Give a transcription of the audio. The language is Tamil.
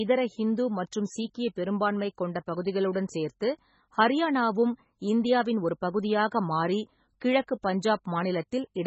இதர ஹிந்து மற்றும் சீக்கிய பெரும்பான்மை கொண்ட பகுதிகளுடன் சேர்த்து, ஹரியானாவும் இந்தியாவின் ஒரு பகுதியாக மாறி கிழக்கு பஞ்சாப் மாநிலத்தில்